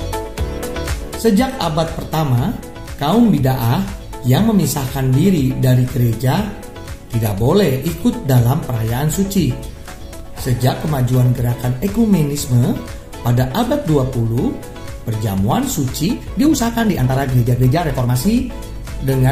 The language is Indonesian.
Sejak abad pertama, kaum bid'ah yang memisahkan diri dari gereja tidak boleh ikut dalam perayaan suci. Sejak kemajuan gerakan ekumenisme pada abad 20, perjamuan suci diusahakan di antara gereja-gereja reformasi dengan